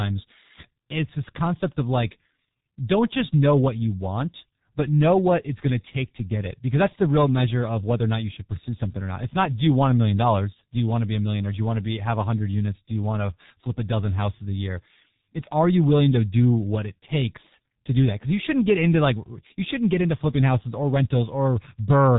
times. It's this concept of like, don't just know what you want, but know what it's going to take to get it because that's the real measure of whether or not you should pursue something or not. It's not do you want a million dollars? Do you want to be a millionaire? Do you want to be have a hundred units? Do you want to flip a dozen houses a year? It's are you willing to do what it takes to do that? Because you shouldn't get into like you shouldn't get into flipping houses or rentals or BRRRR